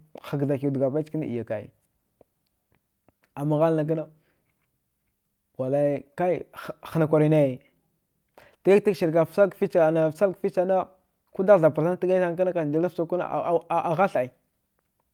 hagdaki wuda gabɗai chkane iyaka ai amma ghalna kna wallai kai hna kwarwinai tgakitagtar anaftsalga fich ana fsalgafich sana kodagh thabart sana kandildaft fchuk kana a au ghath ai